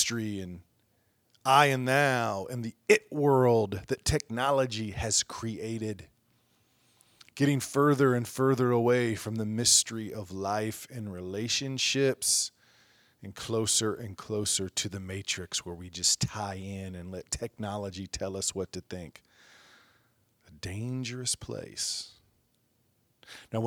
mystery and I am now in the it world that technology has created, getting further and further away from the mystery of life and relationships, and closer and closer to the matrix where we just tie in and let technology tell us what to think. A dangerous place. Now, I want